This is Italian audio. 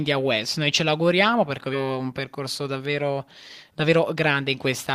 India West. Noi ce l'auguriamo perché facendo un percorso davvero, davvero grande in questa